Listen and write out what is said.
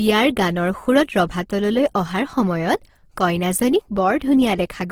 বিয়াৰ গানৰ সুৰত ৰভাতললৈ অহাৰ সময়ত কইনাজনীক বৰ ধুনীয়া দেখা